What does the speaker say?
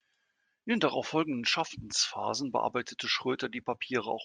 In darauf folgenden Schaffensphasen bearbeitete Schröter die Papiere auch